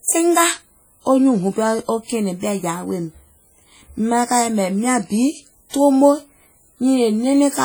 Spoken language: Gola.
teenga, wo nyùùŋ wuŋ pɛɛ kɛ̀ɛ̀nɛ̀ŋ ɓɛ̀ɛ̀jàa weèim, mìŋ manaŋ ka yɛ̀mɛ̀ miàŋ bi toomo, nyìnìè nɛɛnɛŋ ka